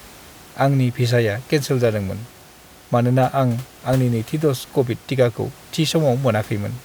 आंनि भिसाया केन्सेल जादोंमोन, मानोना आं आंनि नैथि द'ज क'विड टिकाखौ थि समाव मोनाखैमोन।